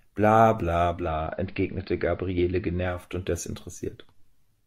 Bla bla bla, entgegnete Gabriele genervt und desinteressiert.